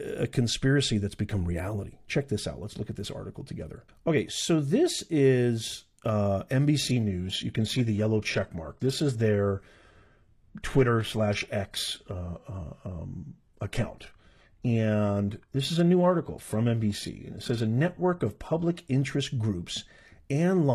conspiracy that's become reality. Check this out. Let's look at this article together. Okay, so this is uh, NBC News. You can see the yellow check mark. This is their Twitter slash X uh, uh um, account. And this is a new article from NBC. And it says a network of public interest groups and